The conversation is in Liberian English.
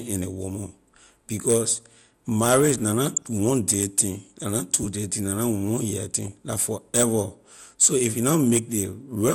and ley woman because marriage la na one day thing la na two day thing la na one year thing la forever so if you na make ley rightful